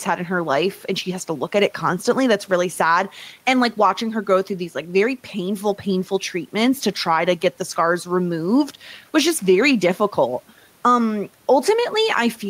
had in her life and she has to look at it constantly, that's really sad. And like watching her go through these like very painful, painful treatments to try to get the scars removed was just very difficult. Um, ultimately i feel